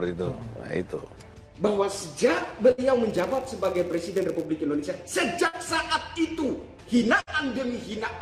itu. Hmm. Nah, itu. Bahwa sejak beliau menjabat sebagai Presiden Republik Indonesia, sejak saat itu hinaan demi hinaan,